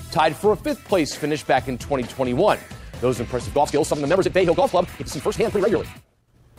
tied for a fifth place finish back in 2021. Those impressive golf skills, something the members at Bayville Golf Club get to see firsthand pretty regularly.